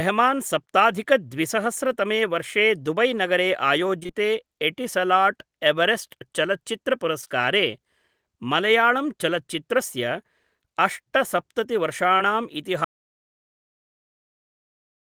रहमान सप्ताधिक द्विसहस्र तमे वर्षे दुबै नगरे आयोजिते एटिसलाट् एवरेस्ट् चलच्चित्रपुरस्कारे मलयाळम् चलच्चित्रस्य अष्टसप्ततिः वर्षाणाम् इतिहासे